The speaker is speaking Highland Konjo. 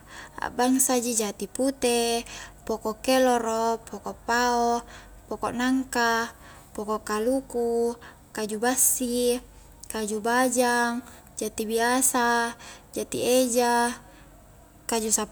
akbangsa ji jati pute, poko' keloro, poko' pao, poko' nangka, poko' kaluku, kaju bassi, kaju bajang, jati biasa, jati eja, kaju